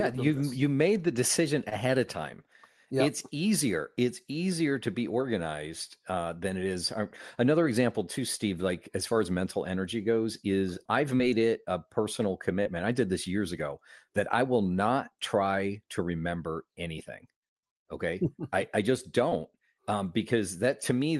yeah, it. Yeah, you you made the decision ahead of time. Yep. It's easier. It's easier to be organized uh, than it is. Uh, another example, too, Steve, like as far as mental energy goes, is I've made it a personal commitment. I did this years ago that I will not try to remember anything. Okay. I, I just don't. Um, because that to me,